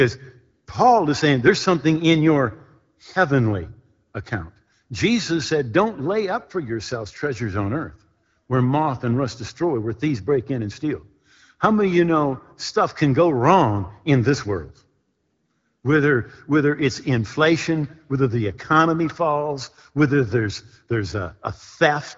Paul is saying there's something in your heavenly account. Jesus said, Don't lay up for yourselves treasures on earth where moth and rust destroy, where thieves break in and steal. How many of you know stuff can go wrong in this world? Whether, whether it's inflation, whether the economy falls, whether there's, there's a, a theft,